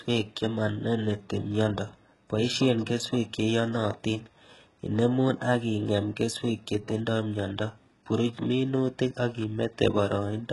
kesweek che maneneti miendo ,boisie keswek che iyonotin ,inemu ak ingem keswek che tindoi miondo ,buruch minutik ak imete boroindo